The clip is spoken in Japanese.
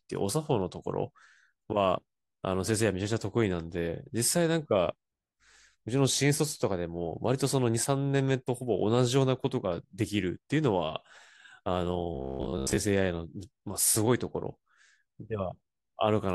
ていう、お作法のところ。は、あの、先生はめちゃくちゃ得意なんで、実際なんか、うちの新卒とかでも、割とその2、3年目とほぼ同じようなことができるっていうのは、あの、生成 AI の、まあ、すごいところではあるか